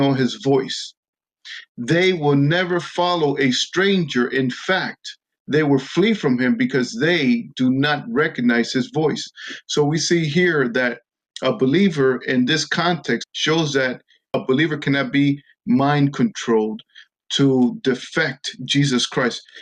know his voice. They will never follow a stranger. In fact, they will flee from him because they do not recognize his voice. So we see here that a believer in this context shows that a believer cannot be mind controlled to defect Jesus Christ.